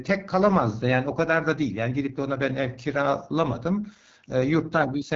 tek kalamazdı yani o kadar da değil. Yani gidip de ona ben ev kiralamadım. E, yurtta bir sene